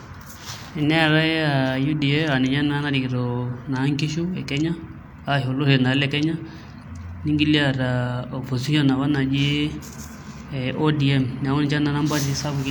neetai aa UDA aa ninye naa narikito inkishu e Kenya arashu olorere naa le Kenya nigili aata opposition apa naji ee ODM neeku ninche naa mpatii sapukin